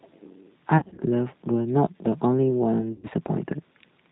art love were not the only ones disappointed